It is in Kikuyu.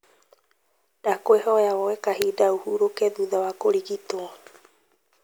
Ndakwĩhoya woye kahinda ũhurũke thutha wa kũrigitwo